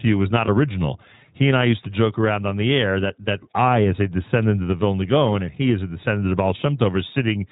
to you was not original. He and I used to joke around on the air that that I, as a descendant of the Vilna Gaon, and he, as a descendant of Baal Shem Tov, are sitting,